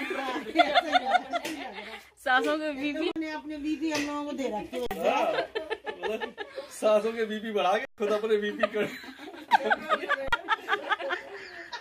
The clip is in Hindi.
सासों के बीपी ने अपने बीपी हम लोगों को दे रखे हाँ, मतलब सासों के बीपी बढ़ा के खुद अपने बीपी कर